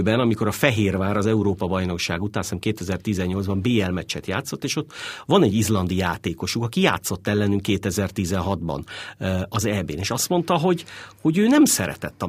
amikor a Fehérvár az Európa-bajnokság után, szem 2018-ban BL meccset játszott, és ott van egy izlandi játékosuk, aki játszott ellenünk 2016-ban az EB-n, és azt mondta, hogy, hogy ő nem szeretett a